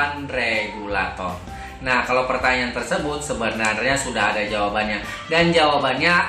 regulator? Nah, kalau pertanyaan tersebut sebenarnya sudah ada jawabannya dan jawabannya